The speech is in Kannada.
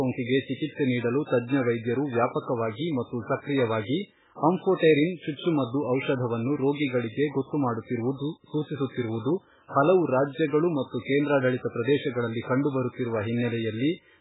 ಸೋಂಕಿಗೆ ಚಿಕಿತ್ಸೆ ನೀಡಲು ತಜ್ಞವೈದ್ಯರು ವ್ಯಾಪಕವಾಗಿ ಮತ್ತು ಸಕ್ರಿಯವಾಗಿ ಆಂಫೊಟೆರಿನ್ ಚುಚ್ಚುಮದ್ದು ಔಷಧವನ್ನು ರೋಗಿಗಳಿಗೆ ಗೊತ್ತು ಮಾಡುತ್ತಿರುವುದು ಸೂಚಿಸುತ್ತಿರುವುದು ಹಲವು ರಾಜ್ಯಗಳು ಮತ್ತು ಕೇಂದ್ರಾಡಳಿತ ಪ್ರದೇಶಗಳಲ್ಲಿ ಕಂಡುಬರುತ್ತಿರುವ ಹಿನ್ನೆಲೆಯಲ್ಲಿ,